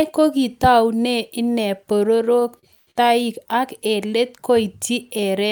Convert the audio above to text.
kokitaunee inee pororoktaik ak eng let koityii